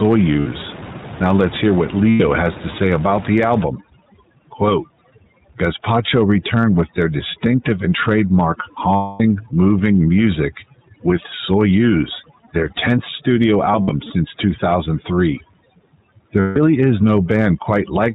Soyuz. Now let's hear what Leo has to say about the album. Quote, Gazpacho return with their distinctive and trademark haunting, moving music with Soyuz, their 10th studio album since 2003. There really is no band quite like